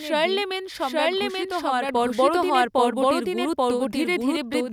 দিন শার্লেমেন সম্রাট ঘষিত হওয়ার পর বড়দিনের পর্বটির গুরুত্ব ধীরে ধীরে বৃদ্ধি